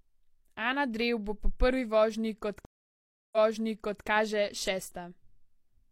Ana Drev bo po prvi vožnji, kot kaže, šesta.